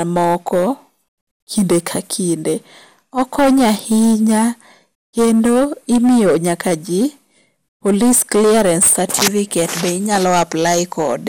jomamoko kinde ka kinde. Okonyo ahinya kendo imiyo nyaka ji police clearence certificate be inyalo apply kode.